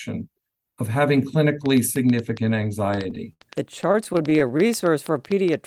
of having clinically significant anxiety. The charts would be a resource for pediatricians.